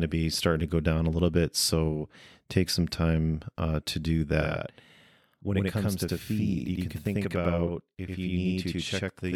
to be starting to go down a little bit so take some time uh, to do that when it comes to feed you can think about if you need to check